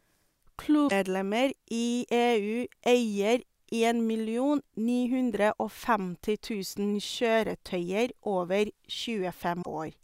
Klubbmedlemmer i EU eier 1 950 000 kjøretøyer over 25 år.